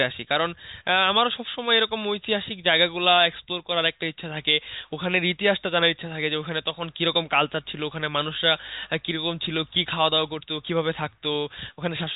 আসি কারণ আহ, আমারও সবসময় এরকম ঐতিহাসিক জায়গাগুলা এক্সপ্লোর করার একটা ইচ্ছা থাকে ওখানের ইতিহাসটা জানার ইচ্ছা থাকে যে ওখানে তখন কিরকম কালচার ছিল ওখানে মানুষরা আহ, কিরকম ছিল কি খাওয়া দাওয়া করতো কিভাবে থাকতো ওখানে শাসন